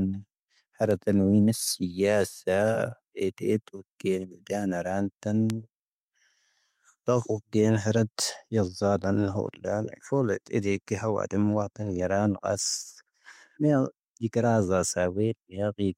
ⵄⵔⴻⵜ ⵄⴰⵏ ⵄⵉⵎⵉⵙ ⵄⵉⴰⵣⴷⴰ ⵄⴻⵜ ⵄⵉ-ⴷⴻⵡⵉ ⵄⵊⵄⴰⵏ ⵄⵔⴰⵏⵜⴰⵏ ⵄⵔⴻⵜ ⵄⴰⵣⴷⵄ ⵄⴰⵏ ⵄⵅʜʚʀⵍ ⵇⵄⴰⵏ ⵄⵔⴻⵜ ⵄⵉⵍⵣⴰⴰⴷⴰⵏ ⵄⵀɨⵍ ⵄⵍⵄ ⵄⴻ ⵄⴻ ⵄⵉ ⵄⵉⵇⵄⴰ ⵄⴷⵄ ⵄⵎⵡʀⴰⵜⵄ ⵄⴰⵏ ⵄⵉⵄⴰⵏ